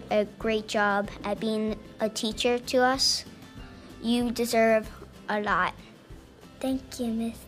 a great job at being a teacher to us. You deserve a lot. Thank you, Miss